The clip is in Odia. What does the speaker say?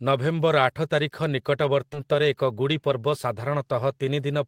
ନଭେମ୍ବର ଆଠ ତାରିଖ ନିକଟବର୍ତ୍ତୀ ସପ୍ତାହାନ୍ତରେ ଏକ ଗୁଡ଼ି ପର୍ବ ସାଧାରଣତଃ ତିନି ଦିନ